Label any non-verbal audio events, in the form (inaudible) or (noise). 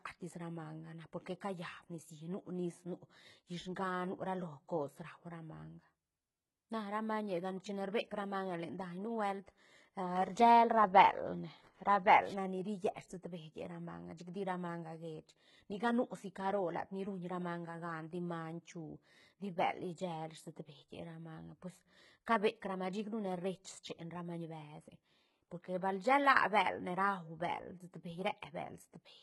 tis ra manga na porque callab nicií nu nis nu llish nga nu ralo cos rau ra manga, na ra meñega chine rbec ra manga len daiñ nubuelt (duda) rshel ra bël, ra bël nac ni rille sutbeïe ra manga chic tira manga gech nica nu si caro lat ni ruñ ra manga gan ti maiñ chu ti bël shel sutbeïe ra manga pues cabec ra manga chic ru ne rech chen ra maiñ bese, porque bal shela bël ne rau bël sutbeï re bël sutbeï